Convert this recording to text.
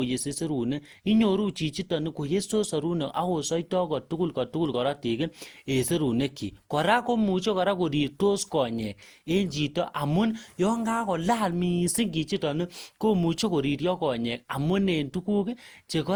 koyesi serunek. Inyoru chichiton koyestos serunek ak kosoito kotugul korotik en serunekyik. Kora komuche kora korirtos konyek en chito amun yon kakolal mising chichiton komuche koririo konyek amun en tuguk chekose